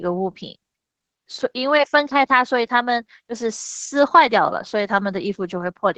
个物品。所因为分开它，所以他们就是撕坏掉了，所以他们的衣服就会破